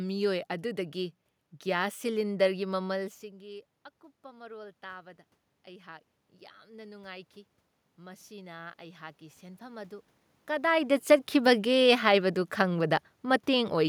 ꯃꯤꯑꯣꯏ ꯑꯗꯨꯗꯒꯤ ꯒ꯭ꯌꯥꯁ ꯁꯤꯂꯤꯟꯗꯔꯒꯤ ꯃꯃꯜꯁꯤꯡꯒꯤ ꯑꯀꯨꯞꯄ ꯃꯔꯣꯜ ꯇꯥꯕꯗ ꯑꯩꯍꯥꯛ ꯌꯥꯝꯅ ꯅꯨꯡꯉꯥꯏꯈꯤ ꯫ ꯃꯁꯤꯅ ꯑꯩꯍꯥꯛꯀꯤ ꯁꯦꯟꯐꯝ ꯑꯗꯨ ꯀꯗꯥꯏꯗ ꯆꯠꯈꯤꯕꯒꯦ ꯍꯥꯏꯕꯗꯨ ꯈꯪꯕꯗ ꯃꯇꯦꯡ